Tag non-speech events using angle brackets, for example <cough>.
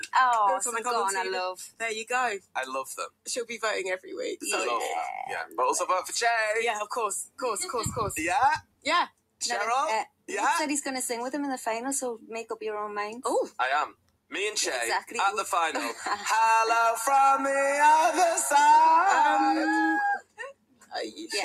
Oh, some Ghana love. There you go. I love them. She'll be voting every week. So. I love yeah. them, yeah. But also vote for Jay. Yeah, of course, of course, of course, of course. yeah? Yeah. Cheryl? No, uh, uh, yeah? He said he's going to sing with him in the final, so make up your own mind. Oh. I am. Me and Che exactly. at the final. <laughs> Hello from the other side. Um, are you yeah,